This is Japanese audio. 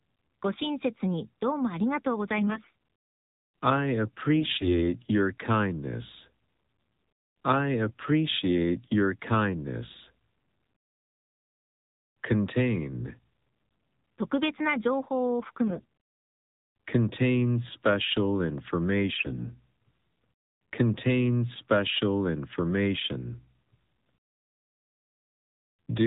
ご親切にどうもありがとうございます。I appreciate your kindness. I appreciate your kindness. contain 特別な情報を含む contain special information contain special information